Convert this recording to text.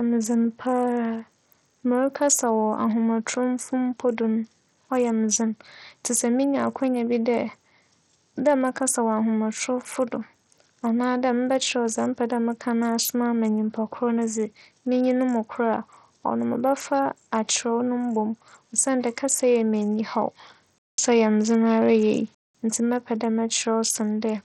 me dzen paa. Merekasa wͻ ahomatromfo mpo do no, ͻyɛ me dzen ntsi sɛ menya akwanya bi dɛ mebɛkasa wͻ ahomatromfo do anaa dɛ mebɛkyerɛw dza mepɛ dɛ meka no asoma ama nyimpa kor no dze minyi no mu kor a, ͻno mebɛfa akyerɛw no mbom osiandɛ kasa yɛ me enyihaw, kasa yɛ me dzen ara yie ntsi mebɛpɛ dɛ mebɛkyerɛw sen dɛ